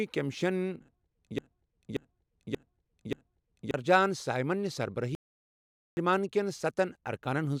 commission سَر John Simon نہِ سربرٲہی پارلمان کٮ۪ن سَتن ارکانن ہٕنٛز